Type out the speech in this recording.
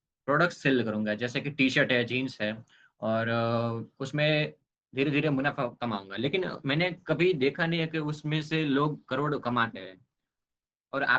products cell करूंगा जैसे कि टी शर्ट है जीन्स है और अ, उसमें धीरे धीरे मुनाफा कमाऊंगा लेकिन मैंने कभी देखा नहीं है कि उसमें से लोग करोड़ कमाते हैं और